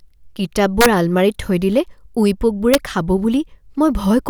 কিতাপবোৰ আলমাৰীত থৈ দিলে উঁই পোকবোৰে খাব বুলি মই ভয়